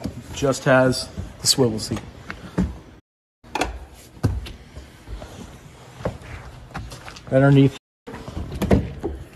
just has the swivel seat. Underneath